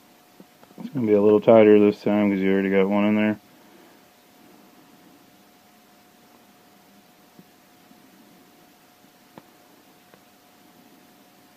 It's going to be a little tighter this time because you already got one in there.